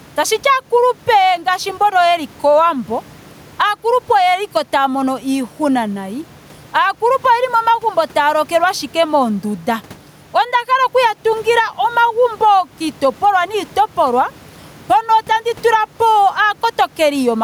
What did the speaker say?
Tashiti aakulupe ngaashi mbono yeli kowambo. aakulupe oyeliko taa mono iihuna nayi. Aakulupe oyeli momagumbo taya lokelwa ashike moondunda. Onda hala okuya tungila omagumbo kiitopolwa niitopolwa mpono tandi tulapo aakotokeli